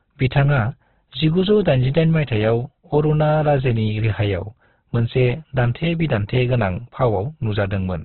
बिथाङा 1988 मायथाइयाव अरुणा राजेनि रिहाईयाव मोनसे दान्थे-बिदान्दे गोनां फावआव नुजादोंमोन।